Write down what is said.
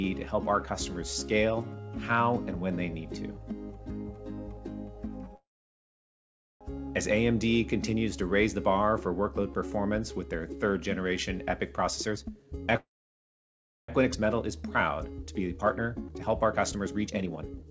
to help our customers scale how and when they need to. As AMD continues to raise the bar for workload performance with their third generation EPYC processors, Equinix Metal is proud to be the partner to help our customers reach anyone,